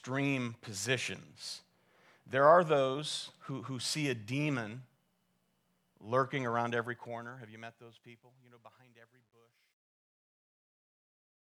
extreme positions. There are those who, who see a demon lurking around every corner. Have you met those people? You know, behind every bush